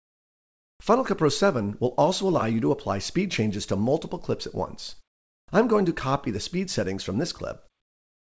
Cut Pro 7 will also allow you to apply speed changes to multiple clips at once. I'm going to copy the speed settings from this clip.